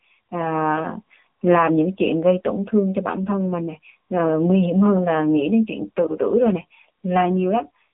à, làm những chuyện gây tổn thương cho bản thân mình nè rồi nguy hiểm hơn là nghĩ đến chuyện tự tử rồi nè là nhiều lắm